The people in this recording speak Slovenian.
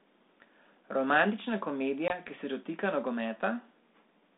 Romantična komedija, ki se dotika nogometa?